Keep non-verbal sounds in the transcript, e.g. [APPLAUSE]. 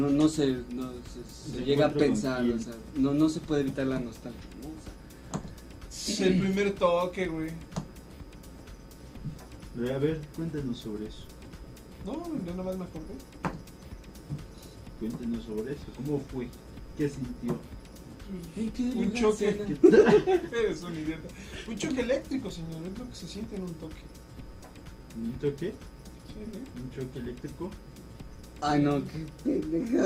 no se, se, llega a pensar, o sea, no, no se puede evitar la nostalgia. Es El primer toque, güey. A ver, cuéntanos sobre eso. No, yo nada más me acordé. Cuéntanos sobre eso, ¿cómo fue? ¿Qué sintió? un choque. [LAUGHS] Eres un idiota. Un choque eléctrico, señor. Es lo que se siente en un toque. ¿Un toque? Sí, ¿eh? ¿Un choque eléctrico? Ay, no, qué pendejada